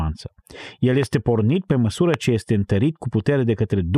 El este pornit pe măsură ce este întărit cu putere de către